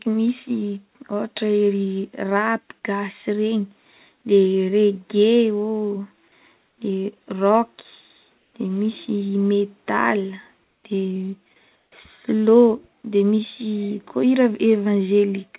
misy ohatra ery rapy gasy regny de reggae o, rocky de misy metale, de slow, de misy koa hira evangelika